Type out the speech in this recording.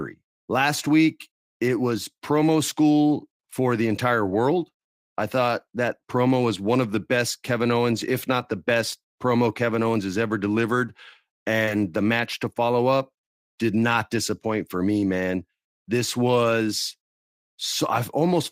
Last week, it was promo school for the entire world. I thought that promo was one of the best Kevin Owens, if not the best promo Kevin Owens has ever delivered. And the match to follow up did not disappoint for me, man. This was so I've almost